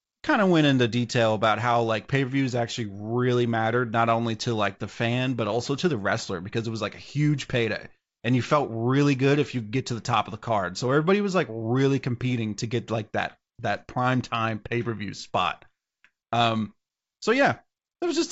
kind of went into detail about how like pay per views actually really mattered not only to like the fan but also to the wrestler because it was like a huge payday and you felt really good if you get to the top of the card. So everybody was like really competing to get like that that prime time pay per view spot. Um, so yeah, it was just